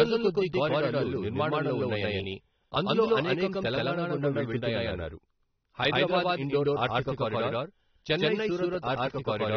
డజన్ల కొద్దీ కారిడార్లు నిర్మాణంలో ఉన్నాయని, అందులో అనేకం తెలంగాణ గుండా వెళుతున్నాయన్నారు. హైదరాబాద్ ఇండోర్ ఆర్థిక కారిడార్, చెన్నై సూరత్ ఆర్థిక